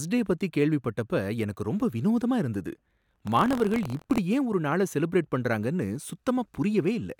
டே பத்தி கேள்விப்பட்டப்ப எனக்கு ரொம்ப வினோதமா இருந்தது, மாணவர்கள் இப்படி ஏன் ஒரு நாள செலிப்ரேட் பண்றாங்கனு சுத்தமா புரியவே இல்ல.